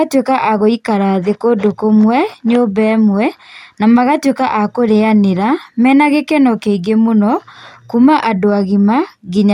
magatuĩka a gũikara thĩ kũndũ kũmwe, nyũmba ĩmwe, na magatũĩka a kũrĩanĩra mena gĩkeno kĩingĩ mũno, kuma andũ agima nginya